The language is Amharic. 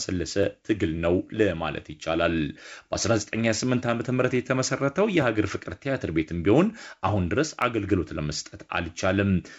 ያላሰለሰ ትግል ነው ለማለት ይቻላል። በ1928 ዓ ም የተመሰረተው የሀገር ፍቅር ቲያትር ቤትም ቢሆን አሁን ድረስ አገልግሎት ለመስጠት አልቻለም።